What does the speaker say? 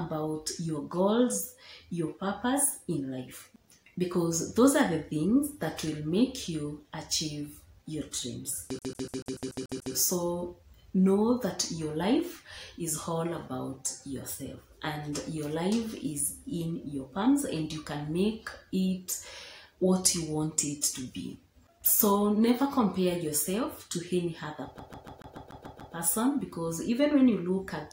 about your goals, your purpose in life, because those are the things that will make you achieve your dreams. So know that your life is all about yourself and your life is in your palms and you can make it what you want it to be so never compare yourself to any other person because even when you look at